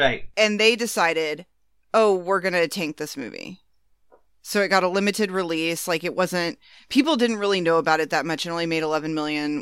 Right. And they decided, oh, we're going to tank this movie. So it got a limited release. Like it wasn't, people didn't really know about it that much. It only made 11 million